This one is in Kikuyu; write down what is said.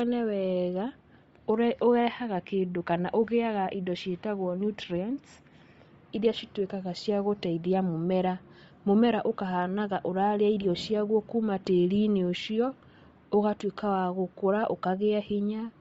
wega, ũrehaga kĩndũ kana ũgĩaga indo ciĩtagwo nutrients iria citwĩkaga cia gũteithia mũmera, mũmera ũkahanaga ũrarĩa irio ciaguo kuma tĩri-inĩ ũcio, ũgatwĩka wa gũkũra, ũkagĩa hinya,